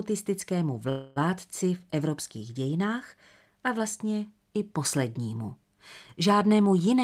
absolutistickému vládci v evropských dějinách a vlastně i poslednímu. Žádnému jinému